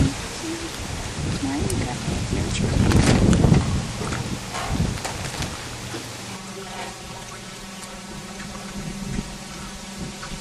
Девочка.